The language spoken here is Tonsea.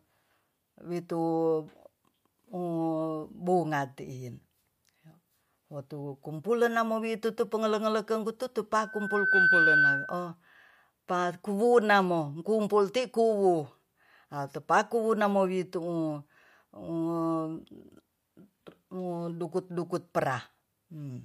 witu u bunga tiin motu kumpulen namowitu tupangole ngoleken gututupa kumpul-kumpul len pakuwurnamo kumpul ti kuwu a tupakunamowituun dukut-dukut pera